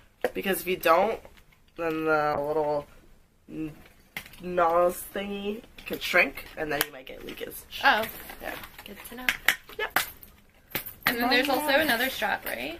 because if you don't, then the little nozzle thingy could shrink and then you might get leakage. Oh. Yeah. Good to know. Yep. And then oh, there's yeah. also another strap, right?